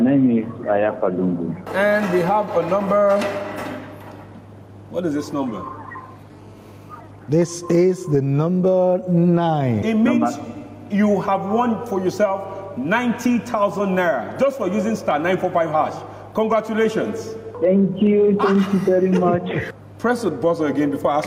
name is Ayaka Dungu. And we have a number. What is this number? This is the number nine. It means number. you have won for yourself 90,000 naira just for using star 945 hash. Congratulations. Thank you. Thank you very much. Press the buzzer again before I ask